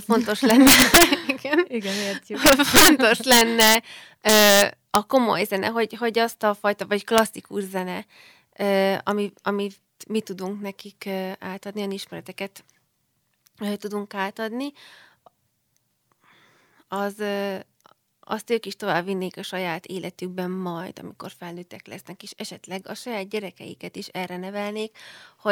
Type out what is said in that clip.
fontos lenne. igen, igen, értjük. Fontos lenne ö, a komoly zene, hogy, hogy azt a fajta, vagy klasszikus zene, ö, ami, amit mi tudunk nekik ö, átadni, a ismereteket ö, tudunk átadni, az, ö, azt ők is tovább vinnék a saját életükben majd, amikor felnőttek lesznek, és esetleg a saját gyerekeiket is erre nevelnék,